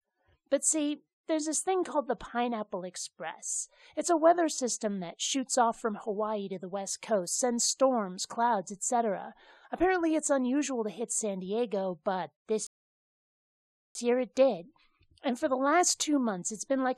But see, there's this thing called the Pineapple Express. It's a weather system that shoots off from Hawaii to the west coast, sends storms, clouds, etc. Apparently, it's unusual to hit San Diego, but this year it did. And for the last two months, it's been like